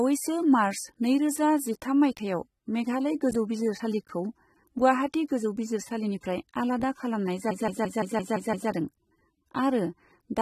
बावैसो मार्च नैरोजा जिथाम मायथाइयाव, मेघालय गोजौ बिजिरसालिखौ गुवाहाटी गोजौ बिजिरसालिनिफ्राय आलादा खालामनाय जादों आरो